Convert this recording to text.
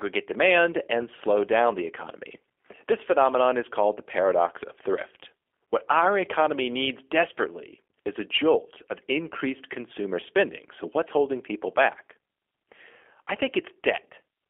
aggregate demand and slow down the economy. This phenomenon is called the paradox of thrift. What our economy needs desperately is a jolt of increased consumer spending. So, what's holding people back? I think it's debt.